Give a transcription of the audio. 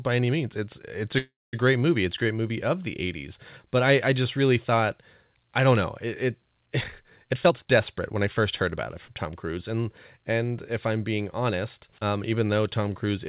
by any means. It's it's a great movie. It's a great movie of the 80s. But I, I just really thought I don't know. It, it it felt desperate when I first heard about it from Tom Cruise, and and if I'm being honest, um, even though Tom Cruise